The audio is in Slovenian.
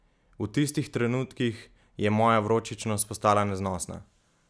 V tistih trenutkih je moja vročičnost postala neznosna!